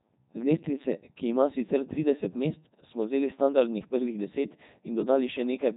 Z lestvice, ki ima sicer trideset mest, smo vzeli standardnih prvih deset in dodali še nekaj